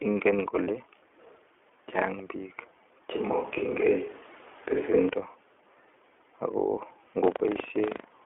ingen kole chang bik chemokyingee besendo ako ingeboishen